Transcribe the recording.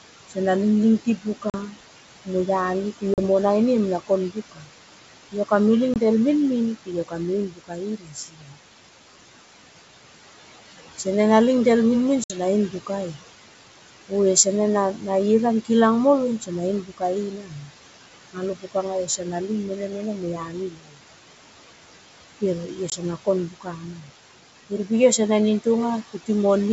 sona ling ling ti buka mo yali ku yo mona ini mo na kon buka. Yo ka me ling del minmin pe yo kame in buka i nama anga lo pukanga sona ling mene au yali loi per yo sona kon buka na ma, ltermbi yo sonan nin tonga kuti mon